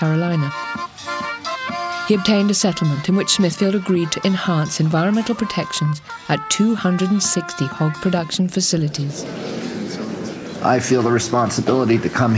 Carolina. He obtained a settlement in which Smithfield agreed to enhance environmental protections at 260 hog production facilities. I feel the responsibility to come